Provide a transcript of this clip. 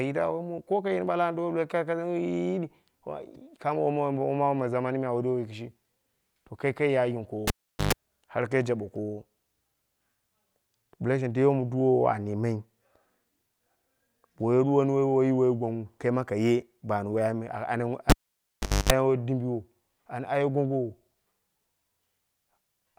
ko kayini ɓala an do ɓalmai yiyidi kamo wonduwoi womawu ma zaman me awu do rikici, to kai kaiya gɨn koowo har kar jaɓa koowo, bɨla shang dai wumu duwou an yimai bo duwuni woiyi woi gwong nghu kai ma kaye ba ani wai ayim ani diyewo dimbiwo an aye gongowo